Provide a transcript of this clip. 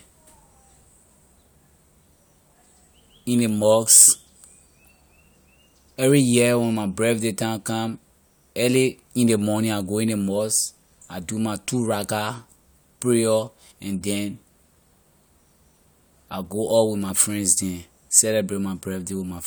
in ley masque. Every year when my birthday time come early in ley morning I go in ley masque I do my two raga prayer and then I go out with my friends them celebrate my birthday with my